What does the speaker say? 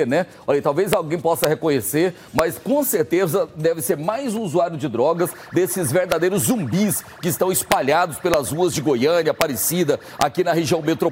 né? Olha, talvez alguém possa reconhecer, mas com certeza deve ser mais um usuário de drogas desses verdadeiros zumbis que estão espalhados pelas ruas de Goiânia, Aparecida, aqui na região